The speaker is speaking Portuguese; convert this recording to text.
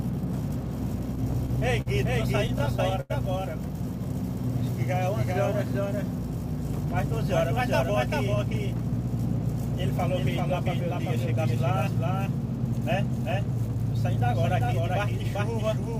Ei Guido, tô saindo agora Acho que já é 11 horas Mais 12 horas Mas tá bom aqui. Ele falou que lá para meu dia chegasse lá Né Tô saindo agora aqui, debaixo de chuva